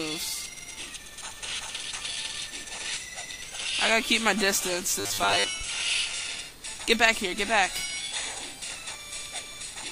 moves. I gotta keep my distance this fight. Get back here, get back.